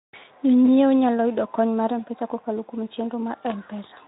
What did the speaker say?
Jonyiewo nyalo yudo kony mar pesa kokalo kuom chenro mar M-Pesa.